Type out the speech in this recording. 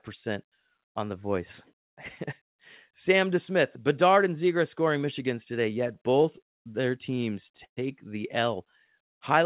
percent on the voice. Sam DeSmith, Bedard and Ziegler scoring Michigan's today, yet both their teams take the L. Highlight